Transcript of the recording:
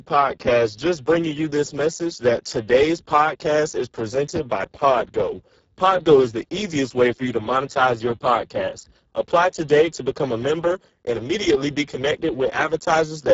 podcast, just bringing you this message that today's podcast is presented by Podgo. Podgo is the easiest way for you to monetize your podcast. Apply today to become a member and immediately be connected with advertisers that